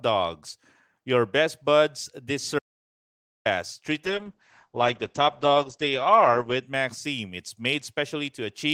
dogs. Your best buds deserve best. Treat them like the top dogs they are with Maxime. It's made specially to achieve